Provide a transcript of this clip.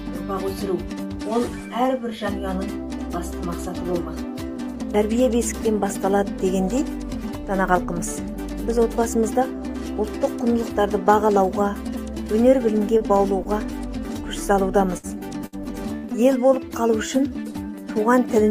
ұрпақ өсіру ол әрбір жанұяның басты мақсаты болмақ тәрбие бесіктен басталады дегендей дана халқымыз біз отбасымызда ұлттық құндылықтарды бағалауға өнер білімге баулуға күш салудамыз ел болып қалу үшін туған